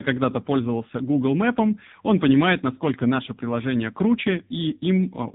когда-то пользовался Google Map, он понимает, насколько наше приложение круче и им э,